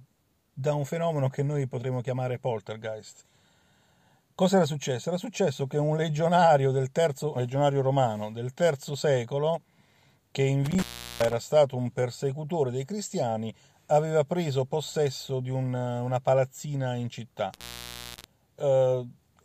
da un fenomeno che noi potremmo chiamare poltergeist. Cosa era successo? Era successo che un legionario, del terzo, legionario romano del III secolo, che in era stato un persecutore dei cristiani, aveva preso possesso di un, una palazzina in città. Eh,